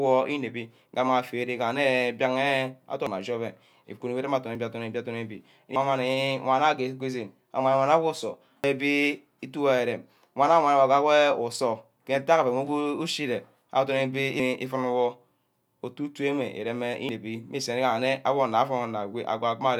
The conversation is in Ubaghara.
edward înebí may shi ga-ene íbîang ayo adot mma ashi oven. ah kuno keˈrem adorn-ebi-adom-ebi uwan are yo íjíck ˈwo ke esen awan wana ayo îbi iju wo eremˈerem. uwana aya ku-bor uwan wor usoh ntack oven wor ke ushi ire adornˈìbe isuno ivun wor. otu utu ame ìremˈme inem-be. mmusu igaha agum anorˈago arem